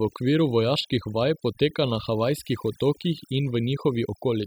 v okviru vojaških vaj poteka na Havajskih otokih in v njihovi okolici.